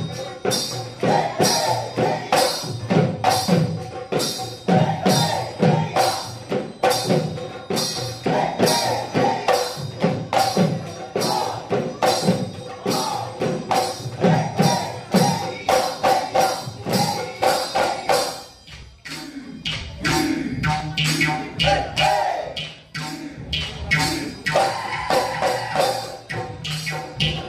Okay.